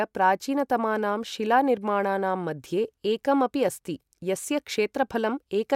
प्राचीनतमानां शिलानिर्माणानां मध्ये एकम् अपि अस्ति, यस्य क्षेत्रफलं